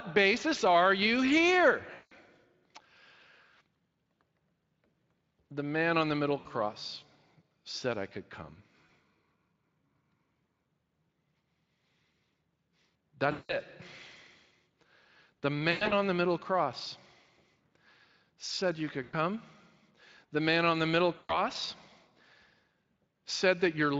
basis are you here? The man on the middle cross said I could come. That's it. The man on the middle cross said you could come. The man on the middle cross said that your